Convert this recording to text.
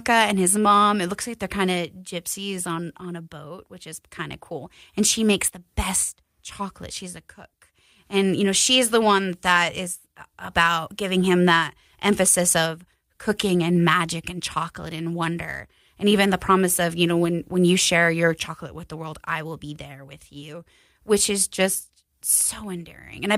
and his mom. It looks like they're kind of gypsies on on a boat, which is kind of cool. And she makes the best chocolate. She's a cook and you know she's the one that is about giving him that emphasis of cooking and magic and chocolate and wonder and even the promise of you know when when you share your chocolate with the world i will be there with you which is just so endearing and i